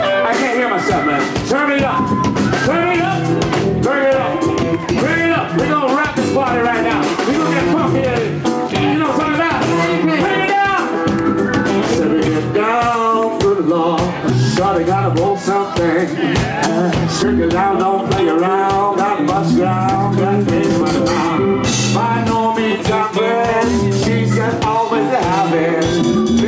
got roll something. Uh, Stick around, don't play around. Got much ground, got basement around. By no means I'm she's got always a habit.